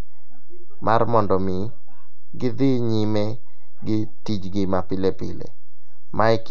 mar mondo mi gidhi nyime gi tijgi ma pile pile. Mae